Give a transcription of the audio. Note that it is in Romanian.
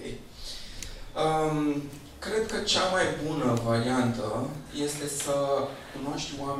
Um, Cred că cea mai bună variantă este să cunoști